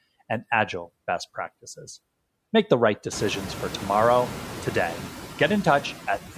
and agile best practices. Make the right decisions for tomorrow, today. Get in touch at